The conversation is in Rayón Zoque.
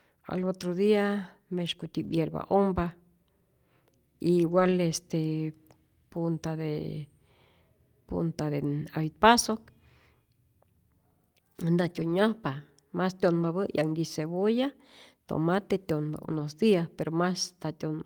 al otro dia meskutyi'p yerba ompa, igual este punta de punta de m apitpasok nta tyonyajpa, mas tyonpapä'i 'yanhtyi cebolla, tomate tyonpa unos dias, pero mas nta tyonpa